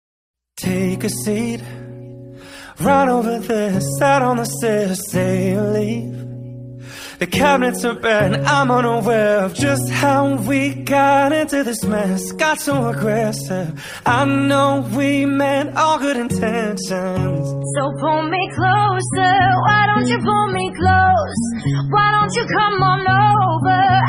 Take a seat Right over there Sat on the stairs Say you leave The cabinets are bent, And I'm unaware of just how we got into this mess Got so aggressive I know we meant all good intentions So pull me closer Why don't you pull me close? Why don't you come on?